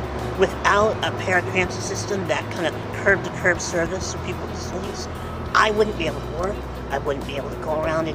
without a paratransit system, that kind of curb-to-curb service for people with disabilities, I wouldn't be able to work. I wouldn't be able to go around and